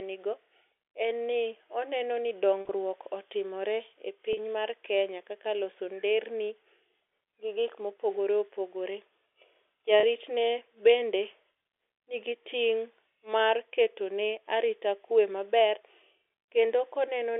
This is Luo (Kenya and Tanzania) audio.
nigo en ni oneno ni dongruok e piny mar Kenya kaka loso nderni gi gik mopogore opogore. Jaritne bende nigi ting' mar keto ne arita kwe maber kendo koneno